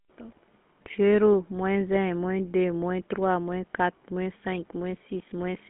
Zéro, moins un, moins deux, moins trois, moins quatre, moins cinq, moins six, moins